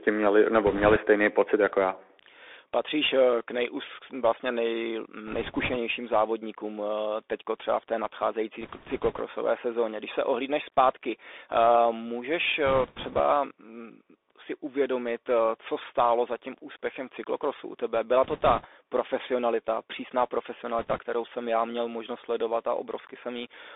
tím měli, nebo měli stejný pocit jako já. Patříš k nej, vlastně nej, nejzkušenějším závodníkům teď třeba v té nadcházející cyklokrosové sezóně. Když se ohlídneš zpátky, můžeš třeba mm, si uvědomit, eh, co stálo za tím úspěchem cyklokrosu u tebe. Byla to ta profesionalita, přísná profesionalita, kterou jsem já měl možnost sledovat a obrovsky jsem ji